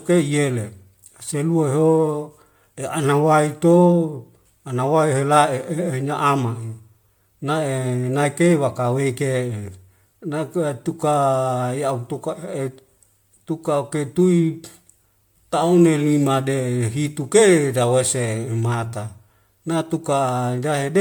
keiyele aselua heo e anawae to anawae hela'e e'e enya aman nae ne nai ke waka weike heum nakeu tuka ya'un tuka e'et tuka kei tuik ta'ungeli made hitu ke dawese imata natuka hidahede